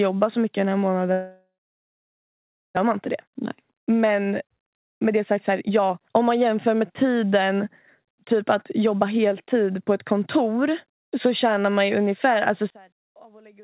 jobba så mycket den här månaden, man inte det. Nej. Men med det sagt, så här, ja, om man jämför med tiden, typ att jobba heltid på ett kontor, så tjänar man ju ungefär, alltså så här, av att lägga upp en